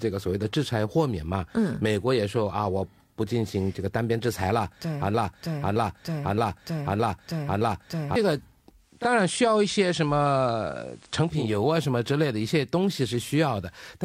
这个所谓的制裁豁免嘛。嗯，美国也说啊，我不进行这个单边制裁了。对啊，那这个。当然需要一些什么成品油啊、什么之类的一些东西是需要的，但